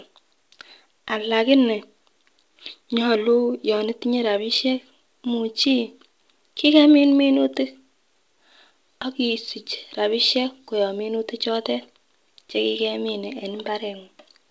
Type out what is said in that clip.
lakini nyolu yon itinye rabinishek imuchi kikemin minutik ak isich rabishek koyob minutik chotet chekikemin en imabrenyun